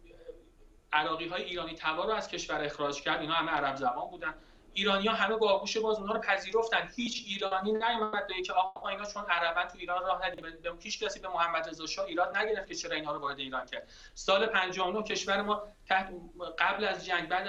عراقی های ایرانی تبار رو از کشور اخراج کرد اینا همه عرب زبان بودن ایرانیا همه با آغوش باز اونها رو پذیرفتن هیچ ایرانی نیومد به که آقا اینا چون عربه تو ایران راه ندیم به هیچ کسی به محمد رضا شاه ایراد نگرفت که چرا اینا رو وارد ایران کرد سال 59 کشور ما تحت قبل از جنگ بعد